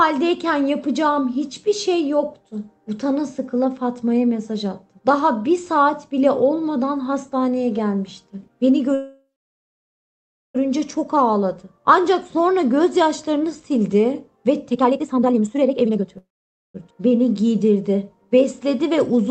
haldeyken yapacağım hiçbir şey yoktu. Utana sıkıla Fatma'ya mesaj attı. Daha bir saat bile olmadan hastaneye gelmişti. Beni görünce çok ağladı. Ancak sonra gözyaşlarını sildi ve tekerlekli sandalyemi sürerek evine götürdü. Beni giydirdi, besledi ve uzun